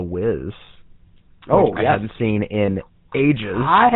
Wiz. Oh, yes. I hadn't seen in ages. I